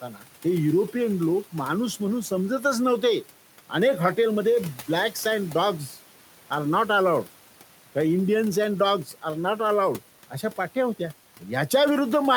हे युरोपियन लोक माणूस म्हणून समजतच नव्हते अनेक हॉटेलमध्ये blacks and dogs are not allowed काही Indians and dogs are not allowed अशा पाठ्या होत्या याच्या विरुद्ध